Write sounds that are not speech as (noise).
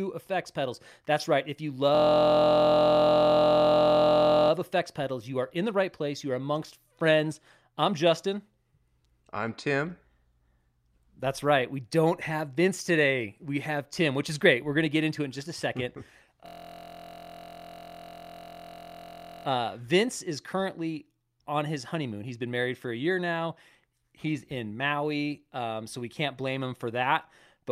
effects pedals. That's right, if you love effects pedals, you are in the right place. You are amongst friends. I'm Justin. I'm Tim. That's right. We don't have Vince today. We have Tim, which is great. We're going to get into it in just a second. (laughs) uh, Vince is currently on his honeymoon. He's been married for a year now. He's in Maui, um, so we can't blame him for that but